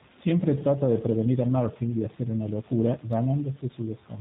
Siempre trata de prevenir a Murphy de hacer una locura, ganándose su